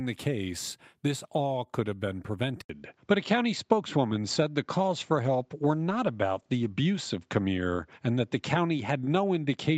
the case. This all could have been prevented. But a county spokeswoman said the calls for help were not about the abuse of Kamir and that the county had no indication